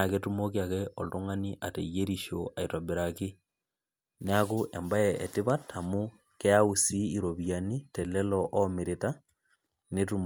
ketumoki ake oltung'ani ateyierisho aitobirak. Neeku ebae etipat amu keyau sii iropiani telelo omirita netumoki